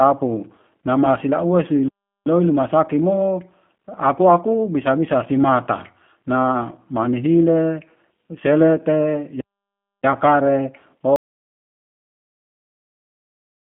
tetapu. Nama silauesi loilumasakimo, aku- aku bisa bisa simata. Na manihile, selete, yakare, ho